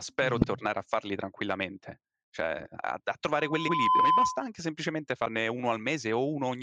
spero mm-hmm. tornare a farli tranquillamente, cioè a, a, trovare quell'equilibrio. Mi basta anche semplicemente farne uno al mese o uno ogni